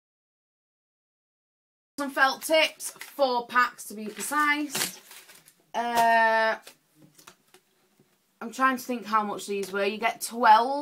some felt tips, four packs to be precise. Uh, I'm trying to think how much these were. You get 12